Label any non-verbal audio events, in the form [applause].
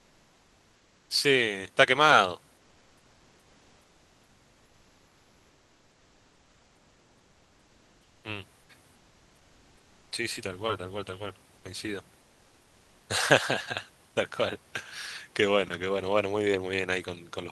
Sí, está quemado. Mm, Sí, sí, tal cual, tal cual, tal cual. Coincido. [laughs] Tal cual. Qué bueno, qué bueno. Bueno, muy bien, muy bien ahí con, con los